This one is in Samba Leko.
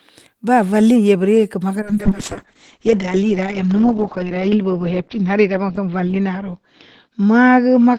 ba vali'a bire’ kam makaranta sa ye'ddə lera em numu bu kue’ ra yel bobo e’ pin nare’ ra van ka’ le’ na reu ma gə